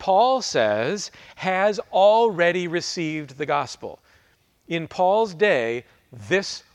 Paul says has already received the gospel. In Paul's day, this